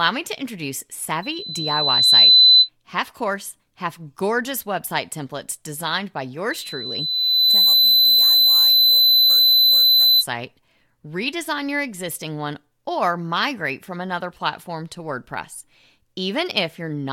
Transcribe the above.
me to introduce Savvy DIY Site. Half course, half gorgeous website templates designed by yours truly to help you DIY your first WordPress site, redesign your existing one, or migrate from another platform to WordPress even if you're not